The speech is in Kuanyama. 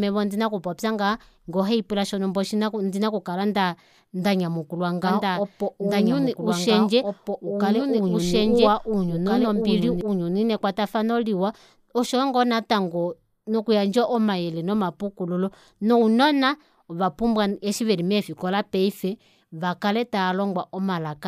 omeva ondina okupopya ngaha ngee ohaipula shonumba ondina okukala nda ndanyamukulwa ngaha opo ouyuni ushendje ukale ounyuni uwa ounyuni una ombili ounyuni una ekwatafano liwa oshoyo ngoo natango nokuyandja omayele nomapukululo nounona ovapumbwa eshi veli meefikola paife vakale taalongwa omalaka